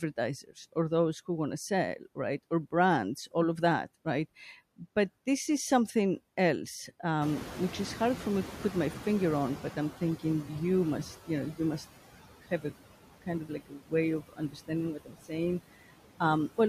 advertisers or those who want to sell right or brands all of that right but this is something else um, which is hard for me to put my finger on but i'm thinking you must you know you must have a kind of like a way of understanding what i'm saying um, well,